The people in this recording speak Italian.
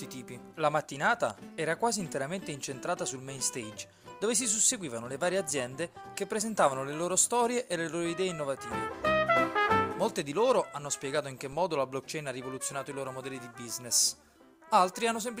tipi. La mattinata era quasi interamente incentrata sul main stage, dove si susseguivano le varie aziende che presentavano le loro storie e le loro idee innovative. Molte di loro hanno spiegato in che modo la blockchain ha rivoluzionato i loro modelli di business altri hanno